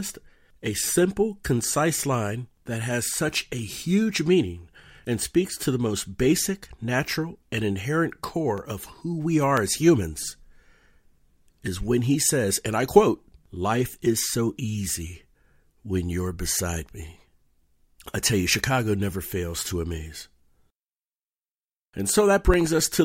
list, a simple, concise line that has such a huge meaning and speaks to the most basic, natural, and inherent core of who we are as humans is when he says, and I quote, Life is so easy when you're beside me. I tell you, Chicago never fails to amaze. And so that brings us to